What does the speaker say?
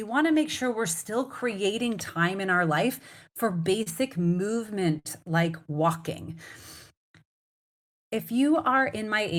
want to make sure we're still creating time in our life for basic movement like walking. If you are in my